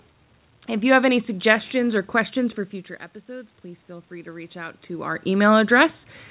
If you have any suggestions or questions for future episodes, please feel free to reach out to our email address